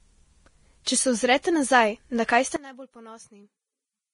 Če se ozrete nazaj, na kaj ste najbolj ponosni?